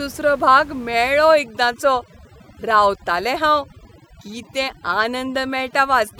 दुसरो भाग मेळ्ळो एकदांचो. रावतालें हांव. कितें आनंद मेळटा वाचतना,